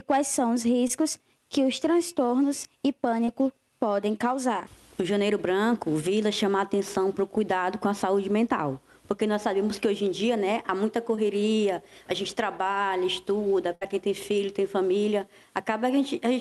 quais são os riscos que os transtornos e pânico podem causar. O Janeiro Branco, Vila, chama a atenção para o cuidado com a saúde mental. Porque nós sabemos que hoje em dia né, há muita correria, a gente trabalha, estuda, para quem tem filho, tem família, acaba que a gente, a gente